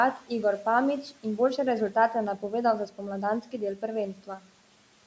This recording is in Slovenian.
Igor Pamić in boljše rezultate napovedal za spomladanski del prvenstva.